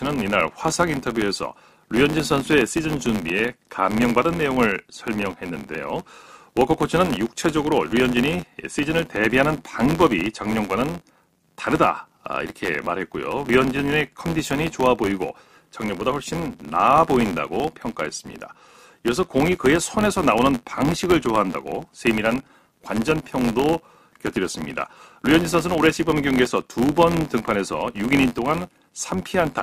코치는 이날 화상 인터뷰에서 류현진 선수의 시즌 준비에 감명받은 내용을 설명했는데요. 워커 코치는 육체적으로 류현진이 시즌을 대비하는 방법이 작년과는 다르다 아, 이렇게 말했고요. 류현진의 컨디션이 좋아 보이고 작년보다 훨씬 나아 보인다고 평가했습니다. 이어서 공이 그의 손에서 나오는 방식을 좋아한다고 세밀한 관전평도 곁들였습니다. 류현진 선수는 올해 시범 경기에서 두 번 등판해서 6이닝 동안 3피안타